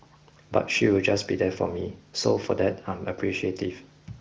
but she'll just be there for me so for that I'm appreciative